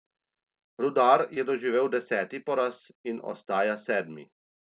Rudar je doživel deseti poraz in ostaja sedmi.